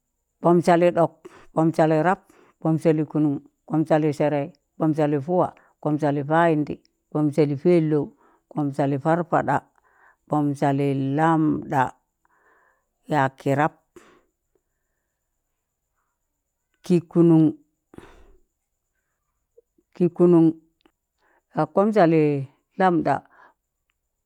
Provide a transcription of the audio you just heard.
kpọm salị ɗọk, kpọm salị rab, kpọm salị sẹrẹị, kpọm salị pụwa, kpọm salị payịndị, kpọm salị pẹlọụ, kpọm salị parpada, kpọm salị lamda yaag kịrab. kị kụnụn, kị kụnụn yaag kpọm salị lambda